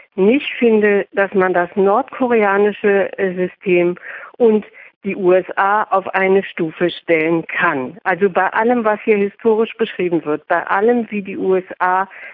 nicht finde, dass man das nordkoreanische äh, System und die USA auf eine Stufe stellen kann. Also bei allem, was hier historisch beschrieben wird, bei allem, wie die USA,